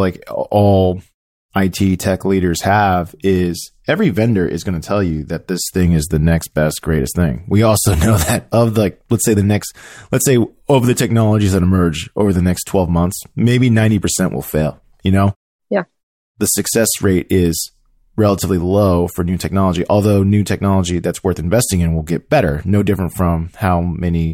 like all IT tech leaders have is every vendor is going to tell you that this thing is the next best greatest thing. We also know that of like let's say the next let's say of the technologies that emerge over the next 12 months, maybe 90% will fail, you know? Yeah. The success rate is relatively low for new technology, although new technology that's worth investing in will get better, no different from how many,